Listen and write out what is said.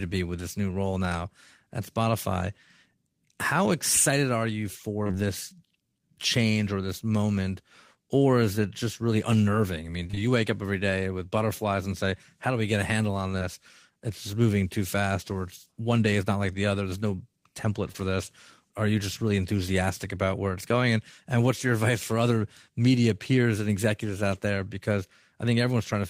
to be with this new role now at Spotify. How excited are you for this change or this moment? Or is it just really unnerving? I mean, do you wake up every day with butterflies and say, How do we get a handle on this? It's just moving too fast, or one day is not like the other. There's no template for this are you just really enthusiastic about where it's going? And and what's your advice for other media peers and executives out there? Because I think everyone's trying to